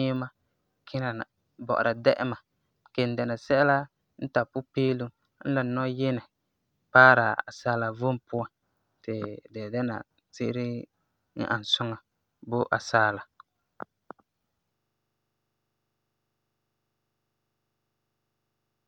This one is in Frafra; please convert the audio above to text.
nyiima kina na, bɔ'ɔra dɛ'ɛma, kelum dɛna sɛla n tari pupeelum n la nɔyinɛ paara asaala vom puan ti di dɛna se'ere n ani suŋa bo asaala.